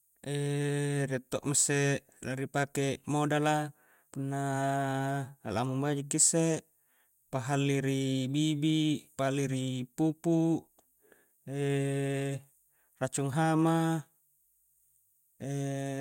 rie to misse la dipake a'modala punna la'lamung baji'ki isse pahalli ri bibi', pahalli ri pupuk, racung hama